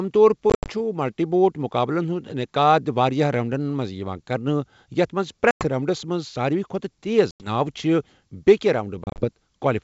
طور پٲٹھۍ چھُ ملٹی بوٹ مُقابلَن ہُنٛد انعقاد واریٛاہ راؤنڈَن منٛز یِوان کرنہٕ، یَتھ منٛز پرٛٮ۪تھ راؤنٛڈَس منٛز ساروِی کھۄتہٕ تیٖز ناوٕ چھِ بیٛکہِ راؤنڈٕ باپتھ کوالیفائی